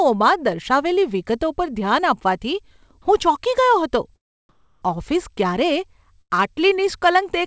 દર્શાવેલી વિગતો પર ધ્યાન આપવાથી હું ચોંકી ગયો હતો. ઓફિસ ક્યારેય આટલી નિષ્કલંક